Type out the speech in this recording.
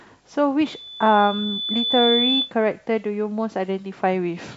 so which um literary character do you most identify with